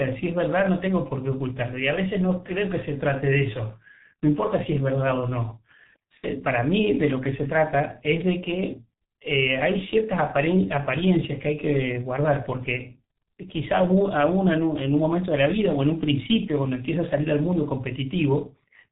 sea, si es verdad, no tengo por qué ocultarlo. Y a veces no creo que se trate de eso. No importa si es verdad o no. Se- para mí, de lo que se trata es de que eh, hay ciertas aparen- apariencias que hay que guardar, porque quizá a u- a uno en un, en un momento de la vida o en un principio, cuando empieza a salir al mundo competitivo,